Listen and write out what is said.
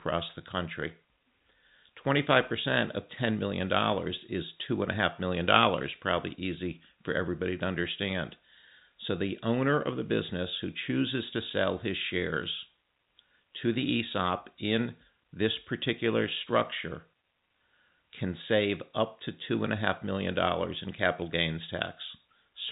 across the country. 25% of $10 million is $2.5 million, probably easy for everybody to understand. So the owner of the business who chooses to sell his shares to the ESOP in this particular structure can save up to $2.5 million in capital gains tax